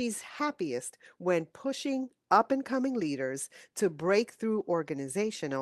she's happiest when pushing up and coming leaders to break through organizational